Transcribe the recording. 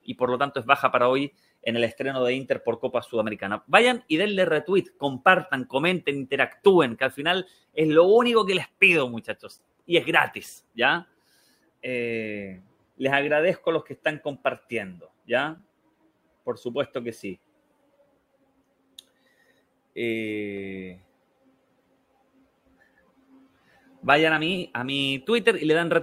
y por lo tanto es baja para hoy en el estreno de Inter por Copa Sudamericana. Vayan y denle retweet, compartan, comenten, interactúen, que al final es lo único que les pido, muchachos. Y es gratis, ¿ya? Eh, les agradezco a los que están compartiendo, ¿ya? Por supuesto que sí. Eh, vayan a mi, a mi Twitter y le dan retweet.